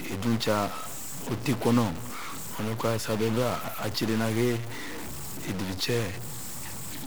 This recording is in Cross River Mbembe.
edong che-minawo wo kwu ma chadene mak ke edibe che.